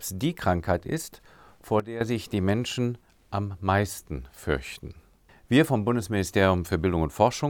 die Krankheit ist, vor der sich die Menschen am meisten fürchten. Wir vom Bundesministerium für Bildung und Forschung